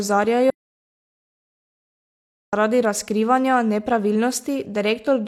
opozarjajo, zaradi razkrivanja nepravilnosti, direktor